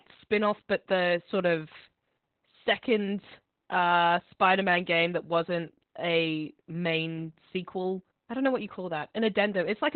spin off, but the sort of second uh, Spider Man game that wasn't a main sequel. I don't know what you call that. An addendum. It's like